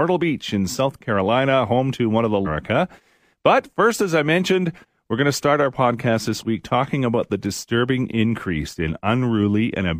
Myrtle Beach in South Carolina, home to one of the America. But first, as I mentioned, we're going to start our podcast this week talking about the disturbing increase in unruly and